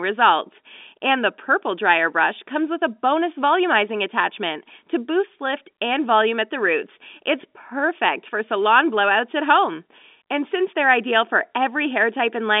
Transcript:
results. And the Purple Dryer Brush comes with a bonus volumizing attachment to boost lift and volume at the roots. It's perfect for salon blowouts at home. And since they're ideal for every hair type and